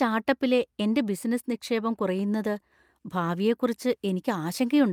സ്റ്റാർട്ടപ്പിലെ എന്‍റെ ബിസിനസ്സ് നിക്ഷേപം കുറയുന്നത് ഭാവിയെക്കുറിച്ച് എനിക്ക് ആശങ്കയുണ്ടാക്കുന്നു.